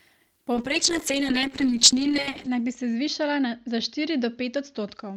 Povprečna cena nepremičnine naj bi se zvišala za štiri do pet odstotkov.